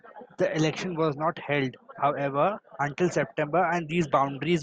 The election was not held, however, until September, and these boundaries